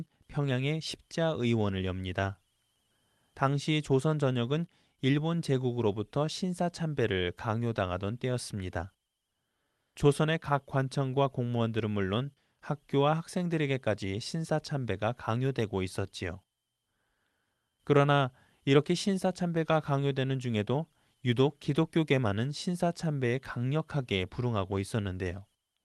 평양의 십자의원을 엽니다. 당시 조선 전역은 일본 제국으로부터 신사 참배를 강요당하던 때였습니다. 조선의 각 관청과 공무원들은 물론 학교와 학생들에게까지 신사 참배가 강요되고 있었지요. 그러나 이렇게 신사 참배가 강요되는 중에도 유독 기독교계만은 신사 참배에 강력하게 불응하고 있었는데요.